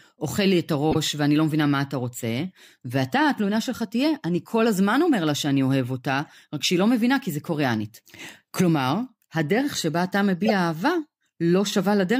אוכל לי את הראש ואני לא מבינה מה אתה רוצה, ואתה, התלונה שלך תהיה, אני כל הזמן אומר לה שאני אוהב אותה, רק שהיא לא מבינה כי זה קוריאנית. כלומר, הדרך שבה אתה מביע אהבה לא שווה לדרך